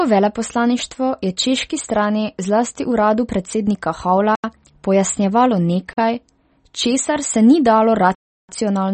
veleposlaništvo je češki strani, zlasti uradu predsednika Havla, pojasnjevalo nekaj, česar se ni dalo racionalno